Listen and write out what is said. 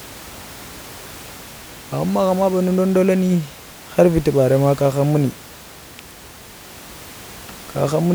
Ba mu maghamma nu dondolani khar viti baarem kagha